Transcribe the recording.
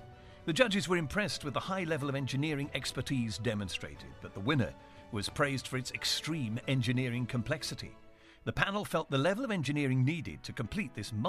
The judges were impressed with the high level of engineering expertise demonstrated, but the winner was praised for its extreme engineering complexity. The panel felt the level of engineering needed to complete this